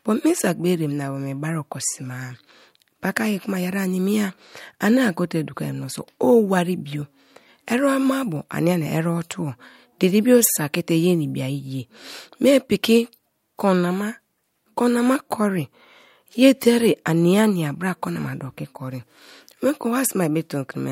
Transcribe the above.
but me saki be eremna wome bari oki sme; paka kuma yeri niniia ani gote dukai mioso o wari bio, ere-emabo; ania nia eretuo dede bio saki te ye na ibi-ai ye me piki kon nama; kon nama kori, ye dere ania nia bra kon nama doki kori, moku wa sme-a be tomkri me.